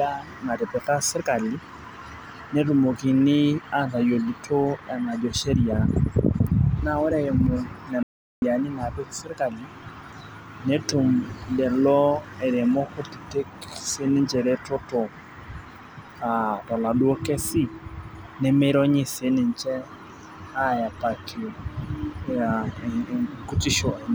natipika sirkali, netumokini atayiolito enajo sheria. Na ore eimu nena sheriani napik sirkali, netum lelo airemok kutitik sininche ereteto ah toladuo kesi, nemironyi sininche ayapaki enkutisho